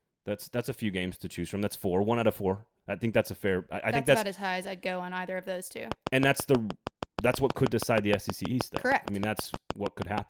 That's that's a few games to choose from. That's four. One out of four. I think that's a fair. I, I think that's about as high as I'd go on either of those two. And that's the that's what could decide the SEC East, though. Correct. I mean, that's what could happen.